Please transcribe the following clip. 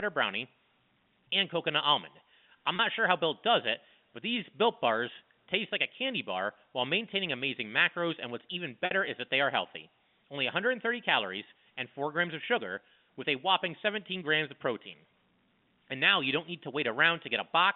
butter brownie, and coconut almond. I'm not sure how Built does it, but these Built bars taste like a candy bar while maintaining amazing macros, and what's even better is that they are healthy. Only 130 calories and 4 grams of sugar, with a whopping 17 grams of protein. And now you don't need to wait around to get a box.